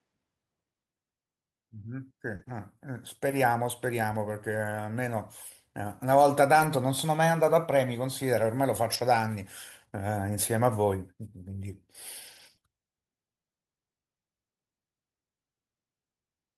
Mhm, sì. Ah, eh, speriamo, speriamo, perché almeno eh, una volta tanto non sono mai andato a premi, considera, ormai lo faccio da anni eh, insieme a voi. Quindi,